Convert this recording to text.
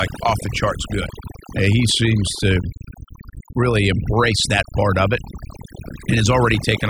like off the charts good. Uh, he seems to really embrace that part of it and has already taken